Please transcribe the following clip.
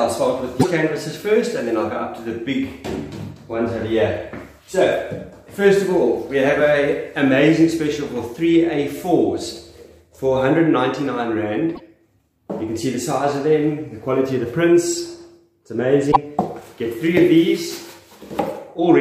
I'll start with canvases first and then I'll go up to the big ones over here. So, first of all, we have an amazing special for 3A4s for 199 Rand you can see the size of them, the quality of the prints. It's amazing. Get three of these, all